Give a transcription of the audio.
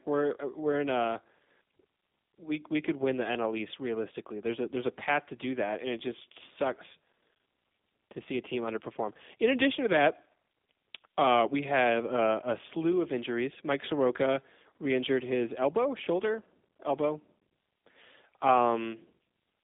we're we're in a we we could win the NL East realistically. There's a there's a path to do that, and it just sucks to see a team underperform. In addition to that, uh, we have uh, a slew of injuries. Mike Soroka re-injured his elbow, shoulder, elbow. Um,